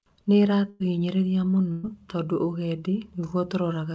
nĩratuhinyĩrĩria mũno tondũ ũgendi nĩguo turoraga